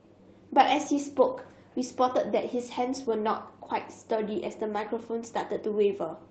but as he spoke we spotted that his hands were not quite sturdy as the microphone started to waver